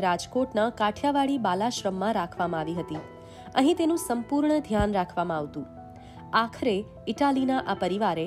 રાજકોટના કાઠિયાવાડી બાલાશ્રમમાં રાખવામાં આવી હતી અહીં તેનું સંપૂર્ણ ધ્યાન રાખવામાં આવતું આખરે ઇટાલીના આ પરિવારે